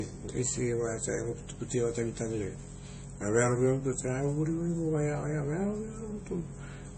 Eisie evara evo pitupitu iava tavitavirai uva vea rovira rutu osia ragai uvurivoi vo ovaeaia vea rovira rutu,